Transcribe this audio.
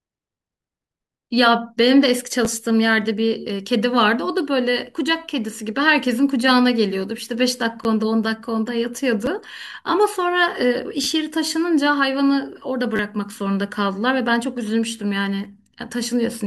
Ya benim de eski çalıştığım yerde bir e, kedi vardı. O da böyle kucak kedisi gibi herkesin kucağına geliyordu. İşte 5 dakika onda 10 dakika onda yatıyordu. Ama sonra e, iş yeri taşınınca hayvanı orada bırakmak zorunda kaldılar ve ben çok üzülmüştüm yani. Ya taşınıyorsun